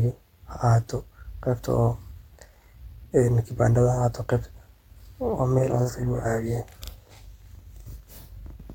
ha ahaato qebta oo kibaandadha ha ahaato waa meel oo dadka lagucaawiyo.